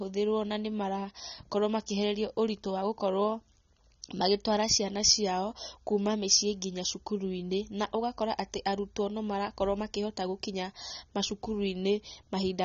marahũthĩrwo na nĩ marakorwo makĩehererio ũritũ wa gũkorwo magĩtwara ciana ciao kuma mĩciĩ nginya cukuru-inĩ, na ũgakora atĩ arutwo no marakorwo makĩhota gũkinya macukuru-inĩ mahinda